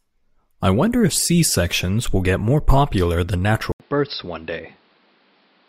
I wonder if C-sections will get more popular than natural births one day.